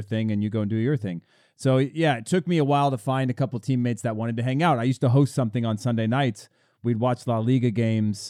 thing and you go and do your thing. So yeah, it took me a while to find a couple teammates that wanted to hang out. I used to host something on Sunday nights. We'd watch La Liga games,